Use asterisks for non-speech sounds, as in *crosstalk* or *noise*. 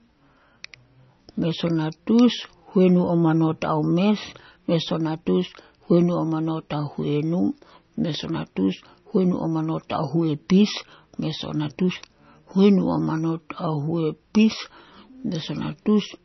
Mes o natus huenu o manot ao mes, mes o natus huenu o manot ao huenu, mes o natus huenu o manot ao huepis, mes o natus huenu o manot ao huepis, *unintelligible* huepis o natus